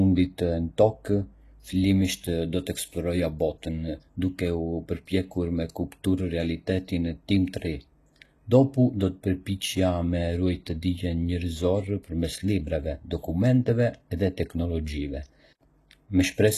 fundit në Tokë, fillimisht do të eksploroja botën, duke u përpjekur me kuptue realitetin tim të ri. Dopu, do të përpiqesha me ruajtë dijen njerëzore përmes librave, dokumenteve edhe teknologjive, me shpresën